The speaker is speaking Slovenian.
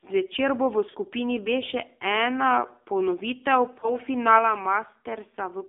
Zvečer bo v skupini B še ena ponovitev polfinala mastersa v